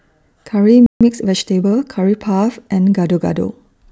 Curry Mixed Vegetable Curry Puff and Gado Gado